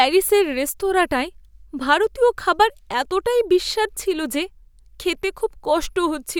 প্যারিসের রেস্তোরাঁটায় ভারতীয় খাবার এতটাই বিস্বাদ ছিল যে খেতে খুব কষ্ট হচ্ছিল